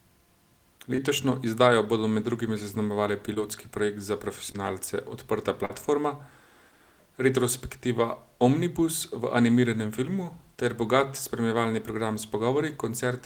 Letošnjo izdajo bodo med drugim zaznamovali pilotski projekt za profesionalce Odprta platforma, retrospektiva Omnibus v animiranem filmu ter bogat spremljevalni program s pogovori, koncerti